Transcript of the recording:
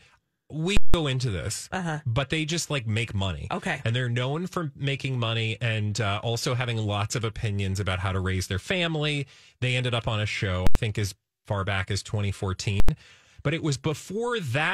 We go into this, uh-huh. but they just like make money. Okay, and they're known for making money and uh, also having lots of opinions about how to raise their family. They ended up on a show, think, as far back as 2014. But it was before that